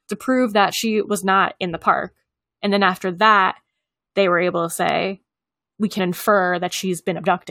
to prove that she was not in the park. And then after that, they were able to say, we can infer that she's been abducted.